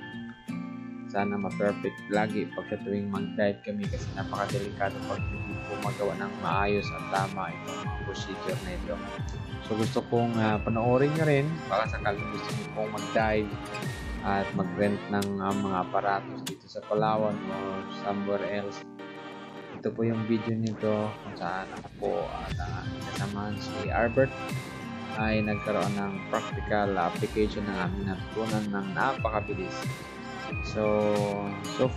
sana ma-perfect lagi pagka tuwing mag-dive kami kasi napakadelikado pag hindi po magawa ng maayos at tama itong mga procedure na ito. So gusto kong uh, panoorin nyo rin baka sakaling gusto nyo pong mag-dive at mag-rent ng uh, mga aparatos dito sa Palawan or somewhere else. Ito po yung video nito kung saan ako po at uh, ah, kasamahan si Albert ay nagkaroon ng practical application ng aming natutunan ng napakabilis. So, so